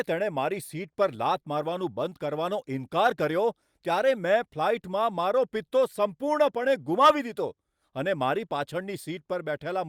તેણે મારી સીટ પર લાત મારવાનું બંધ કરવાનો ઈન્કાર કર્યો ત્યારે મેં ફ્લાઈટમાં મારો પિત્તો સંપૂર્ણપણે ગુમાવી દીધો અને મારી પાછળની સીટ પર બેઠેલા